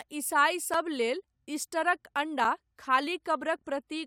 ईसाइ सब लेल, ईस्टरक अण्डा, खाली कब्रक प्रतीक